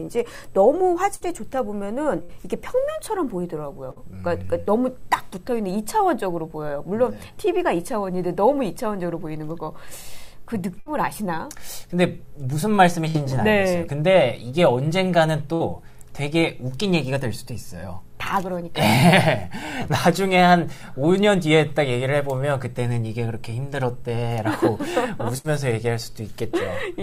너무 화질이 좋다 보면은 이게 평면처럼 보이더라고요. 그러니까, 그러니까 음. 너무 딱 붙어 있는 이차원적으로 보여요. 물론 네. TV가 이차원인데 너무 이차원적으로 보이는 거고. 그 느낌을 아시나? 근데 무슨 말씀이신지는 네. 알겠어요. 근데 이게 언젠가는 또 되게 웃긴 얘기가 될 수도 있어요. 다 그러니까. 예. 나중에 한 5년 뒤에 딱 얘기를 해보면 그때는 이게 그렇게 힘들었대라고 웃으면서 얘기할 수도 있겠죠. 네.